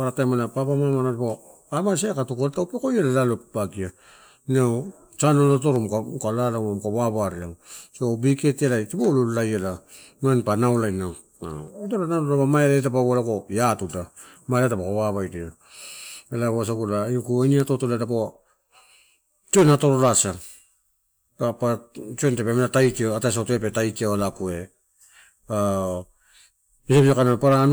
Paparataim nalo ppapa, mama dipaua are ma saka tukua? Tau pekoiala lao lo papagia inau channel atoro muku wawareau biki het ai lalaiala. Wain pa naulaina. Odorola dapa maire eh tadapaua lago ia atuda ela dapuka wa waldia ela wasagula oko ini ato atoela tioni atorola sa, pa tioni tape amela taitio ataisauto eh pe taitiau ena alagu eh, an kee misamisakaini nua papara